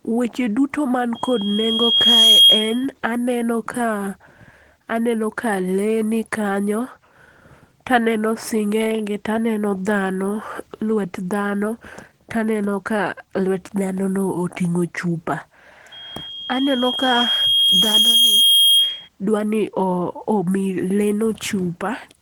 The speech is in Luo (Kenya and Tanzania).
Weche duto man kod nengo kae en ,aneno ka lee nikanyo taneno sing'enge taneno lwet dhano taneno ka lwet dhanono oting'o chupa. Aneno ka dhanoni dwani omi lee no chupa